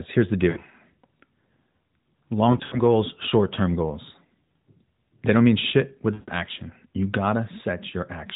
here's the deal long term goals, short term goals. They don't mean shit without action. You gotta set your action.